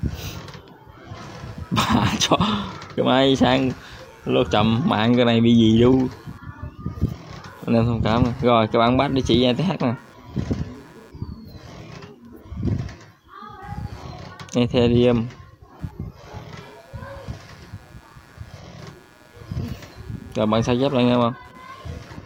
bà cho cái máy sang lô chậm mạng cái này bị gì đâu anh em thông cảm rồi các bạn bắt địa chỉ ETH nè Ethereum rồi bạn sao dép lại nghe không